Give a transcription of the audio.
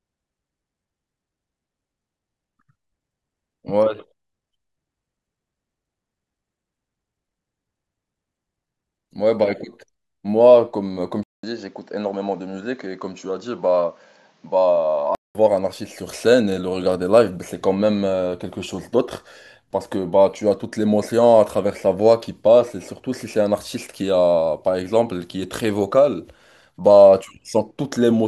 Ouais, Ouais, bah écoute, moi, comme, comme je t'ai dit, j'écoute énormément de musique et comme tu as dit, bah, bah aller voir un artiste sur scène et le regarder live, bah, c'est quand même euh, quelque chose d'autre parce que bah, tu as toute l'émotion à travers sa voix qui passe et surtout si c'est un artiste qui a, par exemple, qui est très vocal, bah tu ressens toute l'émotion